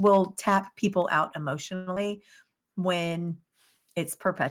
will tap people out emotionally when it's